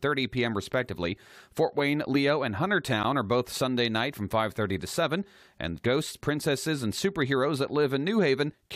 p.m. respectively. Fort Wayne, Leo, and Huntertown are both Sunday night from 5:30 to 7, and ghosts, princesses, and superheroes that live in New Haven